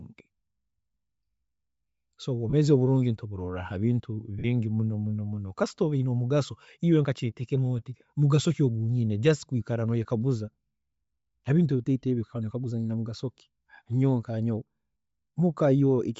So obwoomeezi obulungi tuburoorraa habintu bingi muno muno muno, kasita oba oyine omugaso iwe okakyeetekamu oti mugaso ki ogunyine, just kwiikara noyekaguza ha bintu ebitoito ebi okaikara noyekaguza nyowe nyine mugaso ki, nyowe nkanyowe,